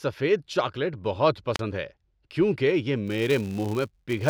سفید چاکلیٹ بہت پسند ہے کیونکہ یہ میرے منہ میں پگھل